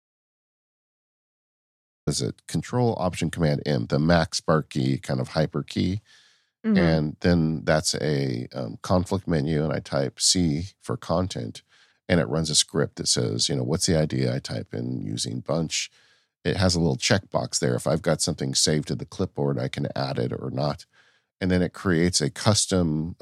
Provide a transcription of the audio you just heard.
was it Control Option Command M, the MacSparky kind of hyper key, mm-hmm. and then that's a um, conflict menu, and I type C for content, and it runs a script that says you know what's the idea I type in using bunch. It has a little checkbox there. If I've got something saved to the clipboard, I can add it or not. And then it creates a custom